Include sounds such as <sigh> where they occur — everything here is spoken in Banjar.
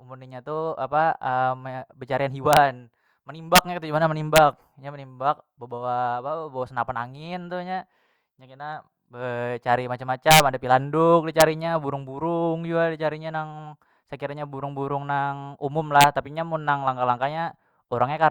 mun inya tu apa <hesitation> me becarian hiwan menimbak nya tu hiwan menimbak inya menimbak bebawa apa bebawa senapan angin tu inya nya kena be cari macam- macam ada pilanduk dicarinya burung- burung jua dicarinya nang sekiranya burung- burung nang umum lah tapi nya mun nang langka- langka nya urang